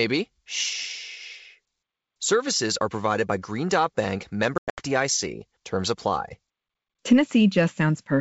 Maybe. Shh. Services are provided by Green Dot Bank, member FDIC. Terms apply. Tennessee just sounds